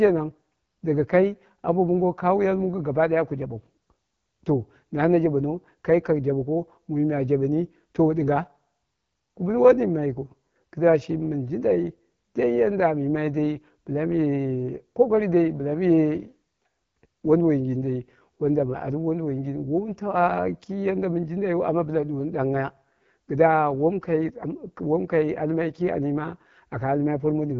shikenan daga kai ambo mongo, kaghiyan mongo ku jaɓoku. To na na jaɓo no kai ka jaboko, mu, me a jaɓeni to ɗɨnga? Ah ku bɨni woi nima yikiu, kɨdda shimi min jindaa dai yadda am yimai dei bɨla mɨye kokari dai, bɨla mɨye wonduwoi gin dai wanda mi al wonduwoi woi wun tawa, yadda mɨn jindaiyu amma bɨla yeni ɗangghaya, wom kai wom kai almai an yima amma por mondin